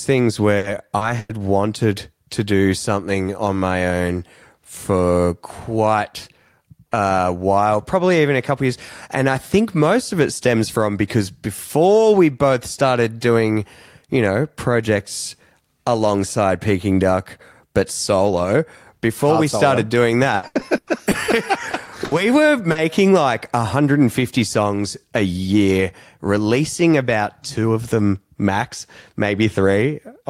things where I had wanted to do something on my own for quite a while, probably even a couple years. And I think most of it stems from because before we both started doing, you know, projects alongside Peking Duk, but solo, before we started doing that, we were making like 150 songs a year, releasing about two of them max, maybe three